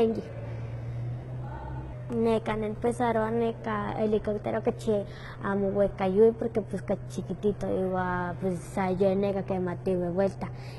Neka ne nihpensarowa neka elicoptero amo wehka yuwi porque okachi chiquitito iwa pus sa yen neka kimakati welta,